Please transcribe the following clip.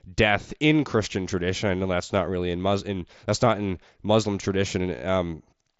death in Christian tradition. I know that's not really in Mus- in, that's not in Muslim tradition. Um,